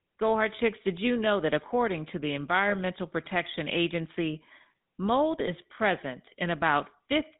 Go hard, Chicks, did you know that according to the Environmental Protection Agency, mold is present in about